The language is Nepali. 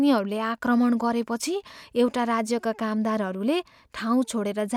स्थानीयहरूले आक्रमण गरेपछि एउटा राज्यका कामदारहरूले ठाउँ छाडेर